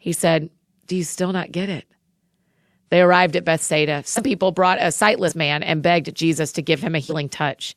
He said, Do you still not get it? They arrived at Bethsaida. Some people brought a sightless man and begged Jesus to give him a healing touch.